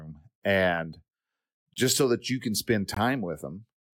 and just so that you can spend time with them,